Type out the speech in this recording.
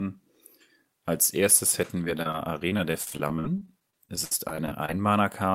Als erstes hätten wir da Arena der Flammen. Es ist eine einmaner